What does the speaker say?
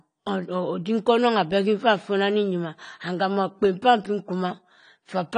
odim kwanong abeh hinva nfona abeh idin yima and ham akpen